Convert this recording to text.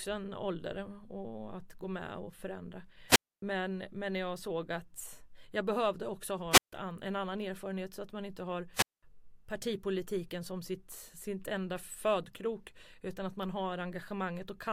vuxen ålder och att gå med och förändra. Men, men jag såg att jag behövde också ha an, en annan erfarenhet så att man inte har partipolitiken som sitt, sitt enda födkrok utan att man har engagemanget och